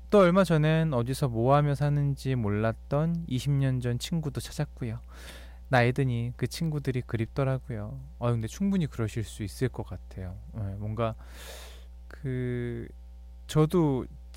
또 얼마 전엔 어디서 뭐 하며 사는지 몰랐던 20년 전 친구도 찾았고요. 나이 드니 그 친구들이 그립더라고요. 어, 근데 충분히 그러실 수 있을 것 같아요. 네, 뭔가 그 저도